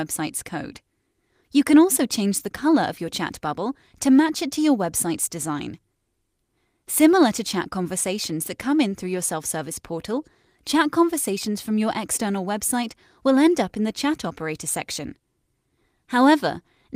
website's code. You can also change the color of your chat bubble to match it to your website's design. Similar to chat conversations that come in through your self-service portal, chat conversations from your external website will end up in the chat operator section. However,